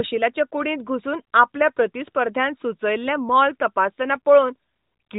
अशिलाचे कुडींत घुसून आपल्या प्रतिस्पर्ध्यान सुचयल्लें मोल तपासतना पळोवन